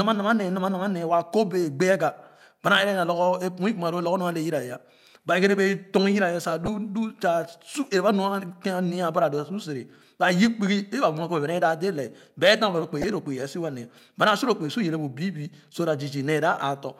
nama nee nama mama nee waa a kobee e gbe aga ba naa ɛrɛ nua lorgo pu'in kuma loo lorgor nu ale yira ya ba ɛgere bu tɔn yira ya sa lu nu sa su ɛgere ba nu ken a ny'a abara doo su sere ba yip kpugo e ba mu ɛ kɔ ba nee dap dẽ lee ba daa wa loo kpugi é loo kpugo ɛɛ so wa lee ba naa so yere bu biibii so that zii zii nee da aatɔ̃